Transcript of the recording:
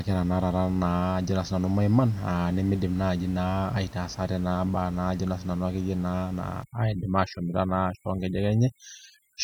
kera maiman nimidim nai aitaas ate mbaa nimidim ashomoita tonkejek enye asu